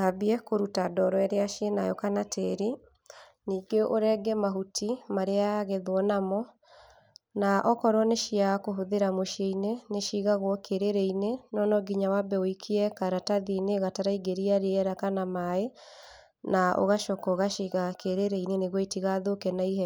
ũcithambie kũruta ndoro ĩrĩa ciĩnayo kana tĩĩri, ningĩ ũrenge mahuti marĩa yagethwo namo, na okoro nĩcia kũhũthĩra mũciĩ-inĩ, nĩcigagwo kĩrĩrĩ-inĩ no nonginya wambe wĩikie karatathi-inĩ gataraingĩria rĩera kana maaĩ, na ũgacoka ũgaciga kĩrĩrĩ-inĩ nĩguo itigathũke naihenya.